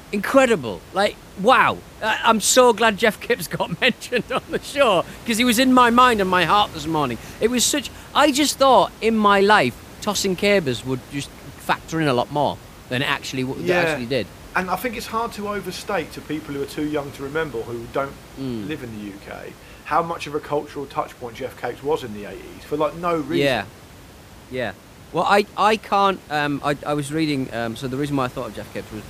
Incredible. Like wow. I'm so glad Geoff Capes got mentioned on the show because he was in my mind and my heart this morning. It was such. I just thought in my life tossing cabers would just factor in a lot more than it actually yeah. actually did and I think it's hard to overstate to people who are too young to remember who don't mm. live in the UK how much of a cultural touchpoint Geoff Capes was in the 80s for like no reason. Yeah. Yeah. Well, I, I can't. Um, I, I was reading. Um, so the reason why I thought of Geoff Capes was